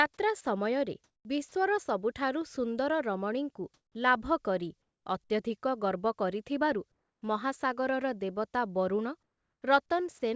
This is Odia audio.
ଯାତ୍ରା ସମୟରେ, ବିଶ୍ୱର ସବୁଠାରୁ ସୁନ୍ଦର ରମଣୀଙ୍କୁ ଲାଭକରି ଅତ୍ୟଧିକ ଗର୍ବ କରିଥିବାରୁ ମହାସାଗରର ଦେବତା ବରୁଣ, ରତନ୍‌